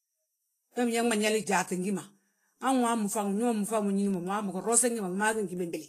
we biñaŋ ma nyali gyaaŧi gi ma. Han wammu fan ñoomu fan ma unñini bommu waamu ginroose wi ma a wi maagi ngi bembele,